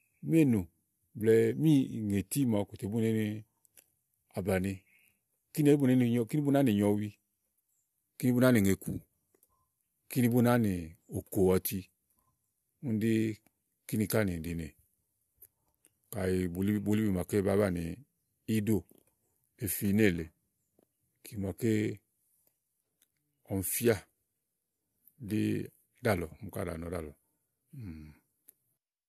méè nù blɛ̀ɛ míìŋétí màaɖu kòtè bú nèé ni abàni kini ɛɖí bú nèé ni kíni ɛɖí bú náa ní nyɛ ɔwi, kíni bú náa nì ŋè iku, kíni bú náa nì òkò ɔti, úni ɖí kíní ká nìɖinè. kayi bulíbi, bulíbi màaké bàá banìi íɖò efi nélèe, kìmàaké ɔmi fíà ɖì ɖáàlɔ ɔmi ká ɖàa nɔ ɖáàlɔ.